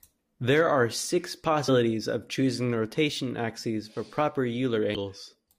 There are six possibilities of choosing the rotation axes for proper Euler angles.